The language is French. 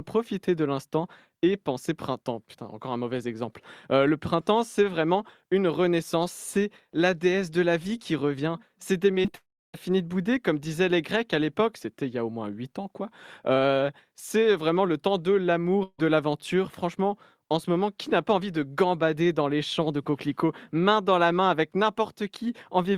profiter de l'instant et penser printemps. Putain, encore un mauvais exemple. Euh, le printemps, c'est vraiment une renaissance, c'est la déesse de la vie qui revient, c'est Déméter fini de bouder, comme disaient les Grecs à l'époque, c'était il y a au moins huit ans, quoi. Euh, c'est vraiment le temps de l'amour et de l'aventure, franchement, en ce moment, qui n'a pas envie de gambader dans les champs de coquelicots, main dans la main avec n'importe qui, en vivant